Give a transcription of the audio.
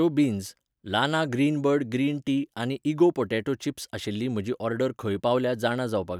beans, लाना Greenbird green tea आनी इगो पॉटॅटो चिप्स आशिल्ली म्हजी ऑर्डर खंय पावल्या जाणा जावपाक